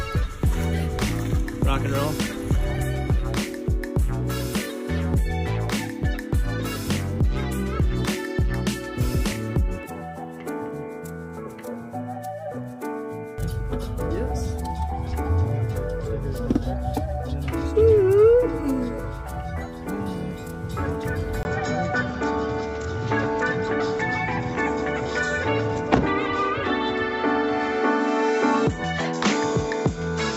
Rock and roll. Yes.